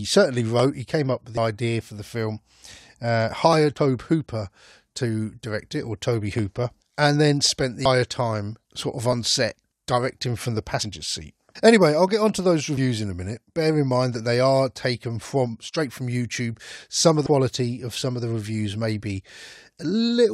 certainly wrote. He came up with the idea for the film, uh, hired Tobe Hooper to direct it, or Toby Hooper, and then spent the entire time sort of on set directing from the passenger seat. Anyway, I'll get onto those reviews in a minute. Bear in mind that they are taken from straight from YouTube. Some of quality of some of the reviews may be a little